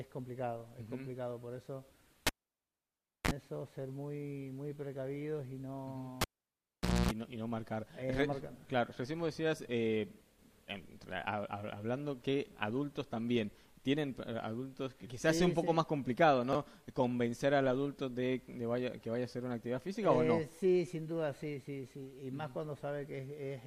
es, complicado, es complicado. Por eso eso ser muy, muy precavidos y no... no, marcar. Claro, recién decías... hablando que adultos también, tienen eh, adultos que quizás es un poco más complicado, ¿no? Convencer al adulto de, vaya, que vaya a hacer una actividad física o eh, no. Sí, sin duda, sí, sí, sí. Y más cuando sabe que